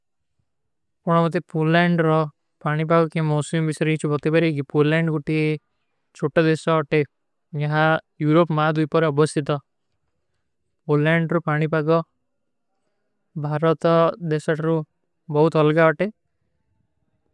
ପୂଲ୍ଲେଂଡ ପାଣିପାଗ କେ ମୌସିମ ବିଶରୀ ଚୁବହତେ ବାରେ, ପୂଲ୍ଲେଂଡ କୋଟୀ ଚୁଟ୍ଟା ଦେଶା ହୋତେ, ଯହାଁ ଯୂରୋପ ମାଦ ଵିପର ଅବସ୍ଥିତା। ପୂଲ୍ଲେଂଡ ପାଣିପାଗ ଭାରତା ଦେଶାଟର ବହୁତ ଅଲଗା ହୋତେ,